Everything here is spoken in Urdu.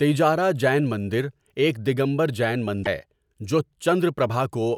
تیجارا جین مندر ایک دیگمبر جین مندر ہے جو چندر پربھا کو